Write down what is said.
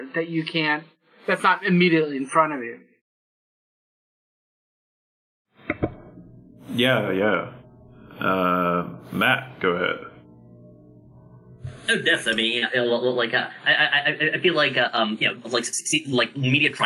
that you can't that's not immediately in front of you. Yeah, yeah. Uh, Matt, go ahead oh, yes, I mean, you know, like uh, I, I, I feel like uh, um, you know, like see, like media trial